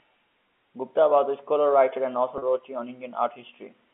Gupta was a scholar, writer and an authority on Indian art history.